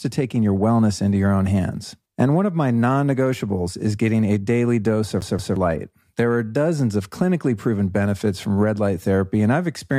to taking your wellness into your own hands. And one of my non negotiables is getting a daily dose of light. There are dozens of clinically proven benefits from red light therapy, and I've experienced